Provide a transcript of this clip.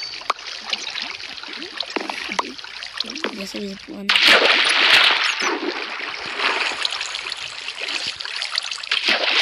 So It was one.